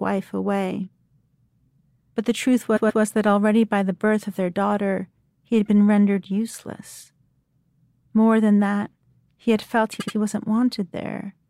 wife away. But the truth was that already by the birth of their daughter, he had been rendered useless. More than that, he had felt he wasn't wanted there,